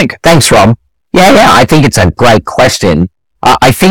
think? Thanks, Rob. Yeah, yeah, I think it's a great question. I think,